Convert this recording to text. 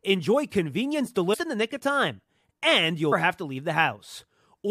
enjoy convenience delivered in the nick of time, and you'll have to leave the house.